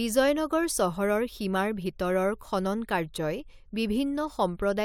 বিজয়নগৰ চহৰৰ সীমাৰ ভিতৰৰ খননকাৰ্যই বিভিন্ন